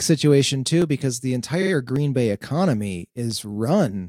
situation too because the entire Green Bay economy is run